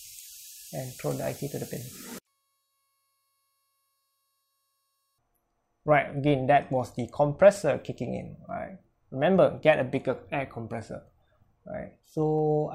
and throw the IC to the pin. Right, again, that was the compressor kicking in, right? Remember, get a bigger air compressor, right? So